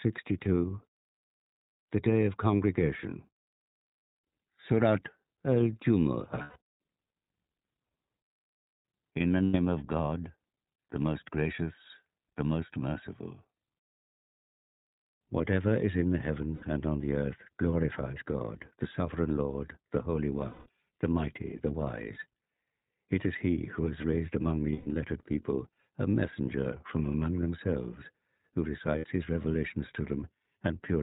62 The Day of Congregation Surat al Jumu'ah In the name of God, the most gracious, the most merciful. Whatever is in the heavens and on the earth glorifies God, the Sovereign Lord, the Holy One, the Mighty, the Wise. It is He who has raised among the unlettered people a messenger from among themselves who recites his revelations to them, and